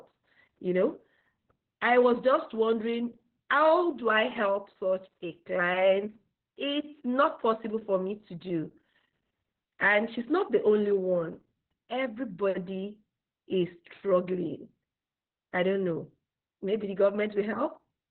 You know, I was just wondering, how do I help such a client? It's not possible for me to do. And she's not the only one. Everybody is struggling. I don't know. Maybe the government will help.